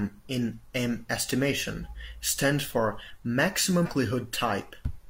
in M-estimation stands for "maximum likelihood type".